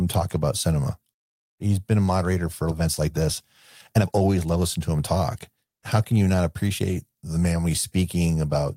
him talk about cinema. He's been a moderator for a events like this, and I've always loved listening to him talk. How can you not appreciate the man we speaking about